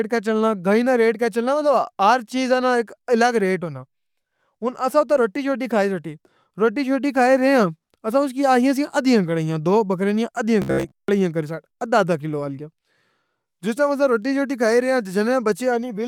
کہ چلنا، گائ نہ ریٹ کہ چلنا مطلب ہر چیز نہ اک الگ ریٹ ہونا۔ ہن اساں اُدر روٹی شوٹی کھائی سٹھی۔ روٹی شوٹی کھائی رے آں، اساں اُسکی آخیاں سیاں ادیاں کڑاہیاں دو بکرے نیاں ادیاں کڑاہیاں کرنا چڑ ادا ادا کلو آلیاں۔ جِس ٹیم اساں روٹی شوتی کھائی رے آں بچے آنی بل